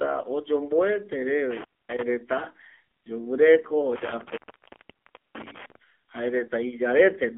oyomboete reve jaereta yoguɨreko jaereta iyareteno